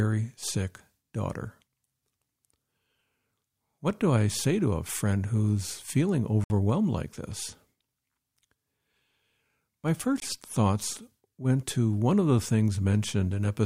very sick daughter. What do I say to a friend who's feeling overwhelmed like this? My first thoughts went to one of the things mentioned in